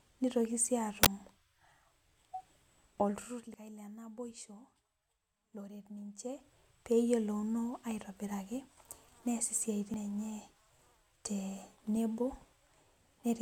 nitoki sii atum olturur likae lenaboisho loret niche pee eyilouno nees esiai enye tenebo